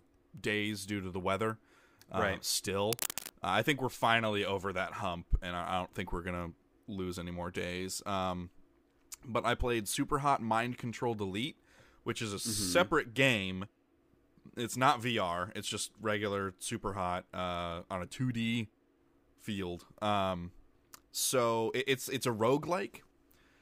days due to the weather. Uh, right. Still, uh, I think we're finally over that hump, and I, I don't think we're gonna lose any more days. Um, but I played Super Hot Mind Control Delete, which is a mm-hmm. separate game. It's not VR. It's just regular Super Hot uh, on a 2D field. Um, so it, it's it's a roguelike